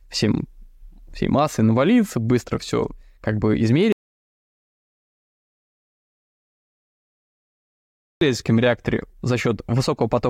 всем, всей массой навалиться, быстро все как бы измерить, исследовательском реакторе за счет высокого потока